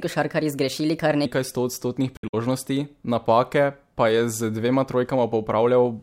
košarkarji zgrešili kar nekaj stoodstotnih priložnosti, napake pa je z dvema trojkama popravljal